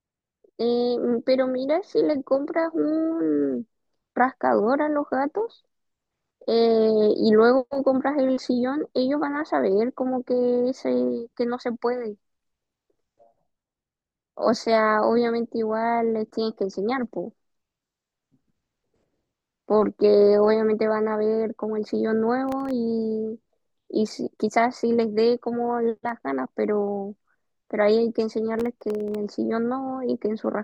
Eh, mm, pero mira, si le compras un rascador a los gatos eh, y luego compras el sillón, ellos van a saber como que, se, que no se puede. O sea, obviamente igual les tienes que enseñar, po, porque obviamente van a ver como el sillón nuevo y, y si- quizás sí les dé como las ganas, pero, pero ahí hay que enseñarles que en el sillón no y que en su